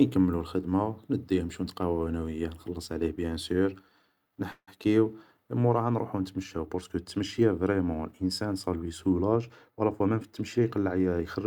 كي نكملو الخدمة نديه نمشيو نتقهواو انا وياه, نخلص عليه بيان سور, نحكيو, موراها نروحو نتمشاو, بارسكو تمشيا فريمون انسان تمشيا سا لوي سولاج, و الافوا مام في التمشيا يقلع ي يخرج